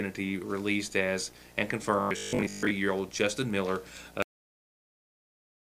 identity released as and confirmed as 23-year-old Justin Miller of